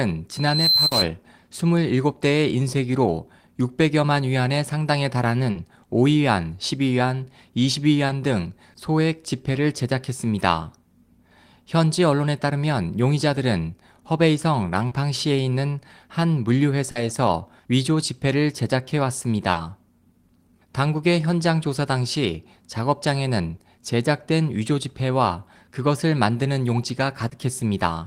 지난해 8월 27대의 인쇄기로 600여만 위안에 상당에 달하는 5위안, 12위안, 22위안 등 소액 지폐를 제작했습니다. 현지 언론에 따르면 용의자들은 허베이성 랑팡시에 있는 한 물류회사에서 위조 지폐를 제작해 왔습니다. 당국의 현장 조사 당시 작업장에는 제작된 위조 지폐와 그것을 만드는 용지가 가득했습니다.